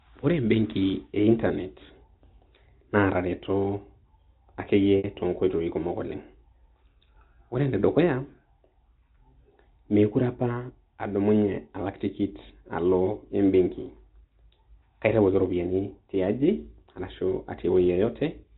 Ore ebenki e Internet, na atareto akeyie tonkoitoi kumok oleng'. Ore enedukuya, mekure apa adumunye alak tikit alo ebenki. Katau ake iropiyiani tiaji ashu atii ewueji yoyote